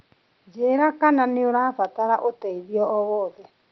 Njĩra kana nĩ ũrabatara ũteithio o wothe.